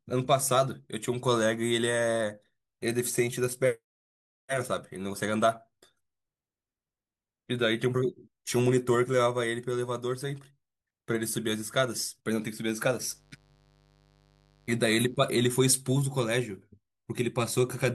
Ano passado, eu tinha um colega e ele é, ele é deficiente das pernas, sabe? Ele não consegue andar. E daí tinha um, pro- tinha um monitor que levava ele pelo elevador sempre, pra ele subir as escadas, pra ele não ter que subir as escadas. E daí ele, pa- ele foi expulso do colégio, porque ele passou com a